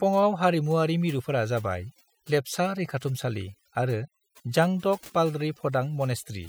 कालिम्पङाव हारिमुआरि मिरुफोरा जाबाय, लेप्चा रैखाथुमसालि आरो जां ढ'क पालरी फ'डां मनेस्ट्री।